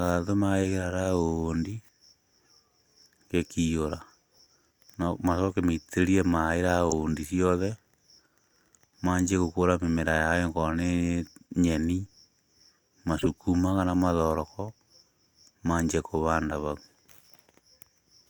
gatatũ magagĩkĩra raũndi gĩkaihũra. Macoke maitĩrĩrie maaĩ raũndi ciothe maambie gũkũria mĩmera yao akoro nĩ nyeni, masukuma kana mathoroko manjie kũhanda hau.